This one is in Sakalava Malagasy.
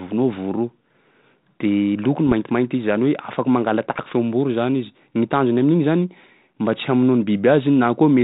vono voro io. De lokony maintimainty izy, zany hoe afaky mangala tahaky feom-boro zany izy, ny tanjony amin'igny zany mba tsy hamoan'ny biby azy na koa